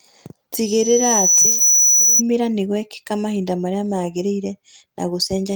tigĩrĩra atĩ kũrĩmĩra nĩgwekĩka mahinda marĩa magĩrĩire na gũchenjanio